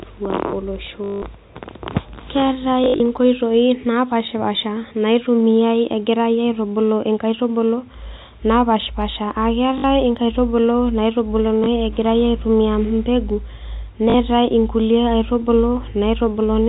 olosho. Keetai inkoitoi napashpaasha naitumiai egirai aitubulu inkaitubulu napashpaasha aaketai inkaitubulu naitubuluni egirai aitumia mbegu neetai inkulie aitubulu naitubuluni